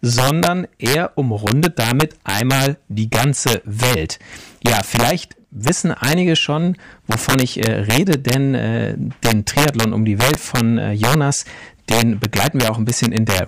sondern er umrundet damit einmal die ganze Welt. Ja, vielleicht wissen einige schon, wovon ich äh, rede, denn äh, den Triathlon um die Welt von äh, Jonas, den begleiten wir auch ein bisschen in der